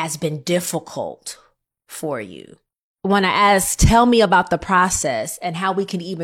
has been difficult for you. When I ask? tell me about the process and how we can even